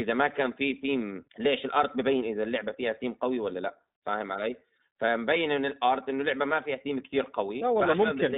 اذا ما كان في ثيم ليش الارت ببين اذا اللعبه فيها ثيم قوي ولا لا فاهم علي؟ فمبين من الارت انه لعبه ما فيها ثيم كثير قوي لا والله ممكن